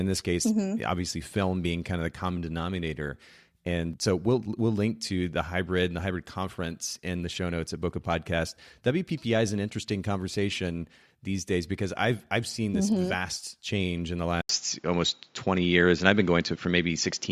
in this case, mm-hmm. obviously, film being kind of the common denominator. And so we'll we'll link to the hybrid and the hybrid conference in the show notes at Boca Podcast. WPPI is an interesting conversation these days because I've I've seen this mm-hmm. vast change in the last almost twenty years, and I've been going to it for maybe sixteen